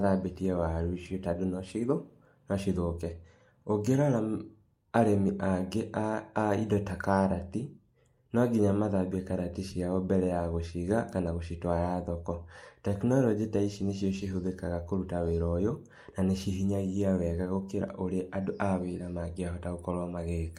atathambĩtie waru icio tondũ no cithũ, no cithũke, ũngĩrora arĩmi angĩ a a indo ta karati, no nginya mathambie karati ciao mbere ya gũciga kana gũcitwara thoko, tekinoronjĩ ta ici nĩcio cihũthĩkaga wĩra ta ũyũ na na nĩcihinyagia wega gũkĩra ũrĩa andũ a wĩra magĩahota gũkorwo magĩka.